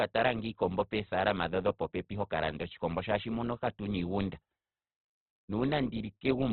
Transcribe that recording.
ka talane otshikombo peefalama dhoka dhili popepi hokalanda otshikombo shaashi muno katuna iigunda, nuuna ndili kegumbo